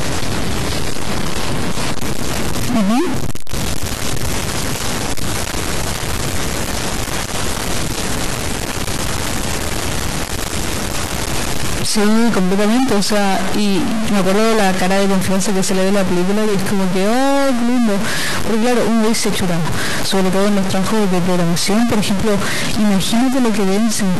Ujú. Sí, completamente. O sea, y me acuerdo de la cara de confianza que se le ve en la película y es como que, oh, qué lindo. Porque claro, uno dice, chuta, sobre todo en los trabajos de programación, por ejemplo, imagínate lo que deben sentir